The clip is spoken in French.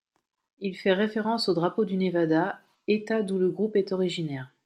Il fait référence au drapeau du Nevada, état d'où le groupe est originaire.